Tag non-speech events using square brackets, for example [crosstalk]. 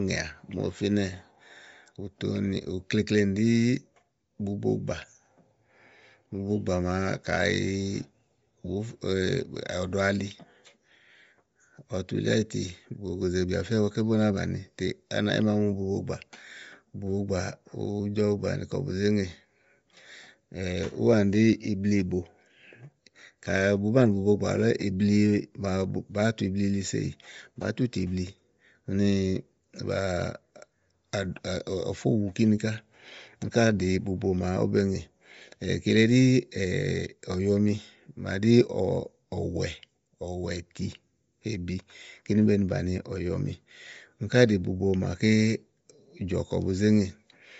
ŋèà màa ówo fínɛ̀ ùtòonì, ukleklenì ɖí bubogbà. bubogbà màa kayi ò fu [hesitation] òɖo ali ɔwɔ tu li áyiti, bògòzè bìà bù fía ígbɔké bú na bàni tè à nàá bu nàá bu nàá mu bubogbà ùú jɔ gbàáa àni kɔbu zè ŋè [hesitation] ú waanì ɖí ibliìbo kayi bùú banìi bubogbà wulé ibli màawu bàá tu yili seyì bàá tutù ibli úni bà ofò wùu kíni ká úni ká ɖíi buba màa ówó be ŋè. kile ɖi [hesitation] ɔ̀yɔmi màa ɖí ɔ̀ɔ, ɔ̀wɛ ɔ̀wɛ̀ti èbi. kíni be ní bàni ɔ̀yɔmi úni ká ɖìi bubo màa jɔ̀kɔ bu zé ŋè